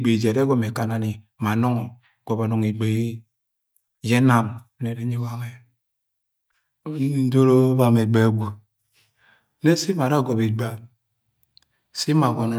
igbei jẹ ẹrẹ ẹbọni ẹkan ani ma, nọng gọbọ no̱ngọ igbei yẹ nam nne, nni nyi wangẹ. Nni ndoro bam ẹgbẹg̱hẹ gwu nnẹ sẹ emo agono